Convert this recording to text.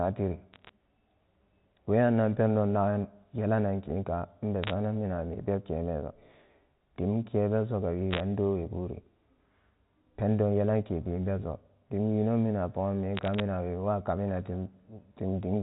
natin weyannan pendon nagan yelanan kenka inbe sa'anan minan ame bebkebenso dim inke bebsoga wiga indowe buuri pendon yelanke bin bebso dimwino mina a pogenme ka mina amewakamine ti dinga.